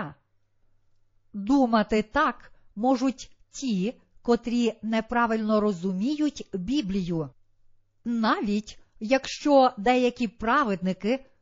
Думати так можуть ті, котрі неправильно розуміють Біблію. Навіть якщо деякі праведники